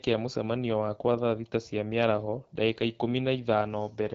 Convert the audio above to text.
kia mũcemanio wakwa thaa thita cia mĩaraho, ndagĩka ikũmi na ithano mbere